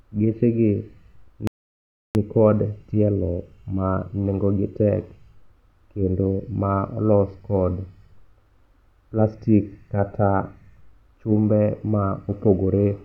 gechegi nikod tielo ma nengogi tek kendo ma olos kod plastik kata chumbe ma opogore